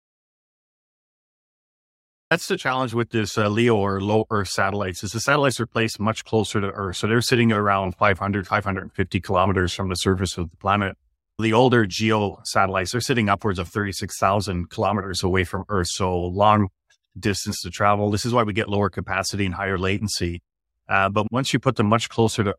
that's the challenge with this uh, LEO or low Earth satellites is the satellites are placed much closer to Earth. So they're sitting around 500, 550 kilometers from the surface of the planet. The older geo satellites are sitting upwards of 36,000 kilometers away from Earth. So long distance to travel. This is why we get lower capacity and higher latency. Uh, but once you put them much closer to